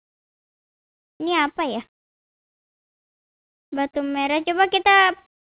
Ini apa ya? batu merah coba kita